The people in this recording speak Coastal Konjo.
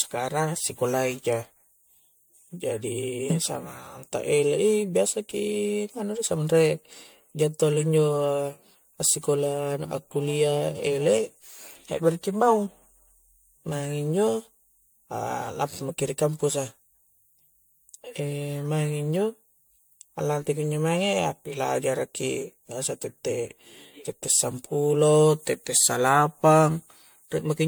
sekarang sikola'ija jadi samang ta ele'i biasaki anu mo samang rai' yatalli' injo' assi'kola na akulli'a ele' bangung', maeng injo' a' ri' kampusa', e' maeng injo' a'lantteki injo' mange' a'ppilajaraki biasa tette' sampulo' tette' salapang' re' maki